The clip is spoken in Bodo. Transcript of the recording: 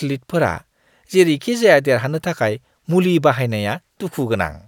एथलीटफोरा जेरैखिजाया देरहानो थाखाय मुलि बाहायनाया दुखु गोनां!